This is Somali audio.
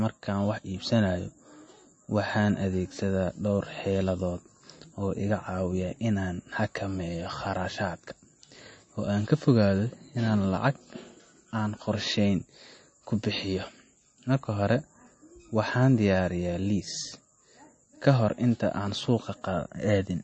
marka aan wax iibsanayo, waxaan adeegsadaa dhowr xeeladood oo iga caawiya in aan xakameeyo qarashaadka, oo aan ka fogaado in aan lacag aan qorsheyn ku bixiyo: Marka hore, waxaan diyaariyaa liis ka hor inta aan suuqa aadin.